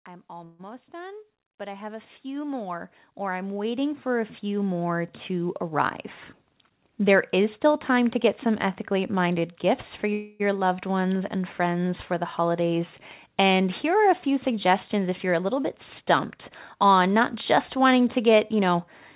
I'm almost done, but I have a few more, or I'm waiting for a few more to arrive. There is still time to get some ethically minded gifts for your loved ones and friends for the holidays and here are a few suggestions if you're a little bit stumped on not just wanting to get, you know,